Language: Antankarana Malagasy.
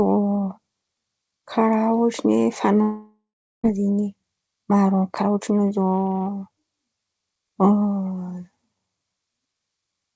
karà otrin’ny hoe zen̈y marôn. Karà ôtrin’ny hoe zao,